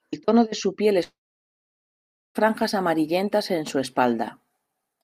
El tono de su piel es franjas amarillentas en su espalda.